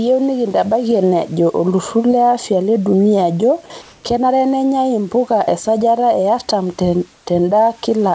nikintabaiki enajo oltururr le afya le dunia ajo kenare nenyai mpuka esajata e artam tendaa kila